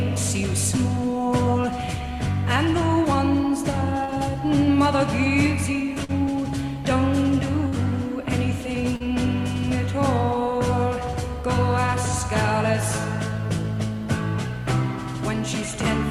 makes you small. And the ones that mother gives you